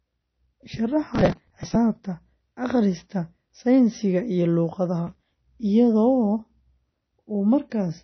sharaxaya xisaabta, akhriska, sayniska, iyo luqadaha, iyadoo uu markasta